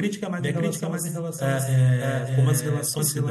minha crítica é mais em relação às- a, é, como as relações se